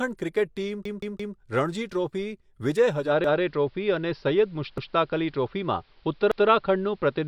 cricket team Ranji trophy, Vijay Hazare trophy અને સૈયદ મુશ્તાક અલી ટ્રોફીમાં ઉત્તરાખંડનું પ્રતિનિધિત્વ